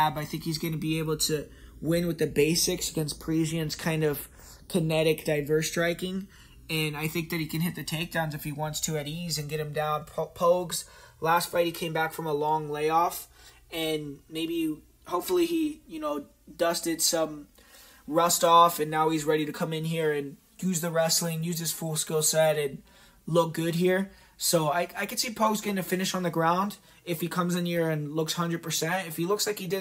I think he's going to be able to win with the basics against Parisian's kind of kinetic, diverse striking. And I think that he can hit the takedowns if he wants to at ease and get him down. Pogues, last fight he came back from a long layoff and maybe hopefully he you know dusted some rust off and now he's ready to come in here and use the wrestling, use his full skill set, and look good here. So I, I could see Pogues getting a finish on the ground if he comes in here and looks 100%. If he looks like he did